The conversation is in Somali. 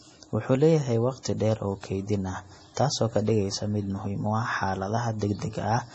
Wuxuu leeyahay waqti dheer oo kaydin ah, taasoo ka dhigaysa mid muhiim u ah xaaladaha degdegga ah